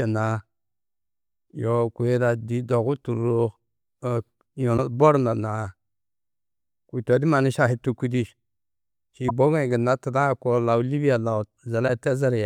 na yoo kôi ada dî dogu tûrroo yunu Borno na kôi to di mannu šahi tûkudi. Čî bugi-ĩ gunna tuda-ã koo lau Lîbiya lau Zala yê Tezer yê.